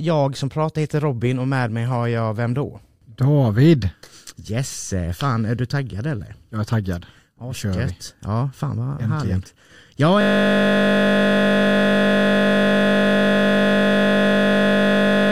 jag som pratar heter Robin och med mig har jag, vem då? David. Yes! Fan, är du taggad eller? Jag är taggad. Asgött. Ja, fan vad äntligen. härligt. Ja,